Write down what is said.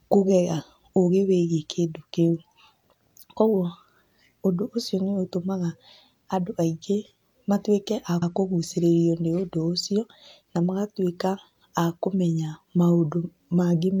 kũgĩa ũgĩ wĩgiĩ kĩndũ kĩũ. Koguo ũndũ ũcio noũtũmaga andũ aingĩ matuĩke akũgũcĩrĩrio nĩ ũndũ ũcio na magatuĩka akũmenya maũndũ mangĩ